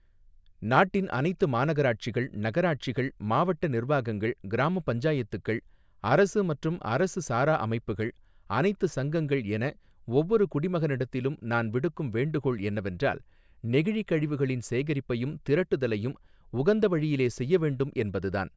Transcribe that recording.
நாட்டின் அனைத்து மாநகராட்சிகள், நகராட்சிகள், மாவட்ட நிர்வாகங்கள், கிராமப் பஞ்சாயத்துக்கள், அரசு மற்றும் அரசு சாரா அமைப்புகள், அனைத்து சங்கங்கள் என, ஒவ்வொரு குடிமகனிடத்திலும் நான் விடுக்கும் வேண்டுகோள் என்னவென்றால், நெகிழிக் கழிவுகளின் சேகரிப்பையும், திரட்டுதலையும் உகந்த வழியிலே செய்ய வேண்டும் என்பது தான்.